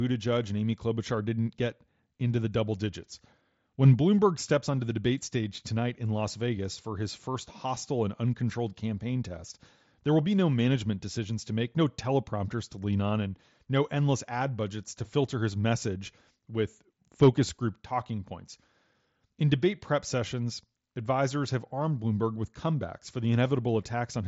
Buttigieg and Amy Klobuchar, didn't get into the double digits. When Bloomberg steps onto the debate stage tonight in Las Vegas for his first hostile and uncontrolled campaign test, there will be no management decisions to make, no teleprompters to lean on, and no endless ad budgets to filter his message with focus group talking points. In debate prep sessions, Advisors have armed Bloomberg with comebacks for the inevitable attacks on